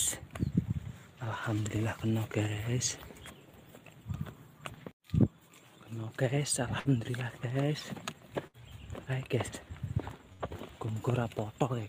Alhamdulillah kena guys kena guys Alhamdulillah guys Hai guys Gungkur apa-apa ya